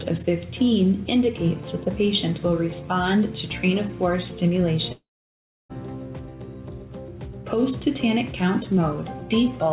of 15 indicates that the patient will respond to train of four stimulation Post tetanic count mode defaults